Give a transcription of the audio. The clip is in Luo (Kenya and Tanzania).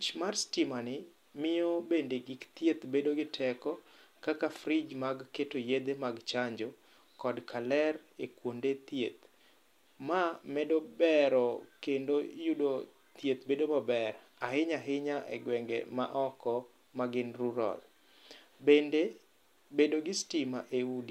mar stimani miyo bende gik thieth bedogi teko kaka fridge mag keto yedhe mag chanjo kod kaler kuonde thieth. Ma medo bero kendo yudo thieth bedo maber ainya ainya e gwenge maoko magin rural. Bende bedogi stima eudi